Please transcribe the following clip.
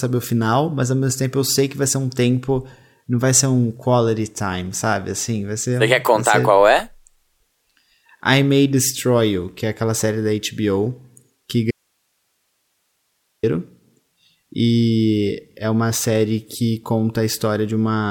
saber o final, mas ao mesmo tempo eu sei que vai ser um tempo. Não vai ser um quality time, sabe? Assim, vai ser. Você quer contar ser... qual é? I May Destroy You, que é aquela série da HBO que roteiro. E é uma série que conta a história de uma